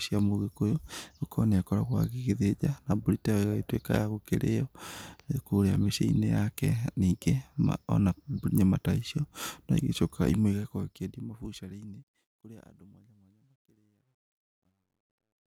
cia mũgĩkũyũ nĩ gũkorwo nĩ akoragwo agĩthĩnja na mbũri ta ĩyo ĩgagĩtuĩka ya gũkĩrĩo nakũrĩa mĩciĩ-inĩ yake, ningĩ ona nyama ta icio nĩ icokaga imwe igagĩkorwo ikĩendio mabũcĩrĩ-inĩ kũrĩa andũ mwanya mwanya makĩrĩaga ona ng'ondu ta ici